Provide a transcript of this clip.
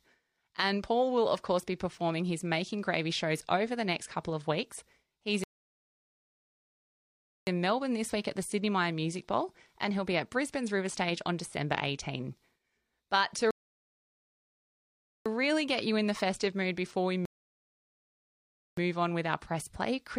And Paul will, of course, be performing his Making Gravy shows over the next couple of weeks. He's in Melbourne this week at the Sidney Myer Music Bowl, and he'll be at Brisbane's River Stage on December 18. But to really get you in the festive mood before we move on with our Press Play